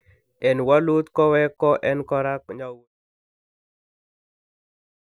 En wlut. kowek ko en kora ko nyauwen ak tos ko ilio .